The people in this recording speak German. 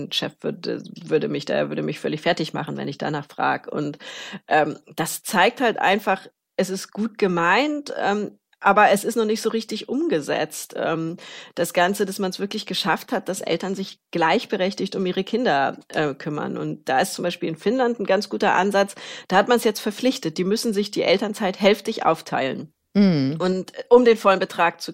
Chef würde, äh, würde mich da, würde mich völlig fertig machen, wenn ich danach frage. Und ähm, das zeigt halt einfach, es ist gut gemeint, ähm, aber es ist noch nicht so richtig umgesetzt. Ähm, das Ganze, dass man es wirklich geschafft hat, dass Eltern sich gleichberechtigt um ihre Kinder äh, kümmern. Und da ist zum Beispiel in Finnland ein ganz guter Ansatz. Da hat man es jetzt verpflichtet. Die müssen sich die Elternzeit hälftig aufteilen. Mhm. Und äh, um den vollen Betrag zu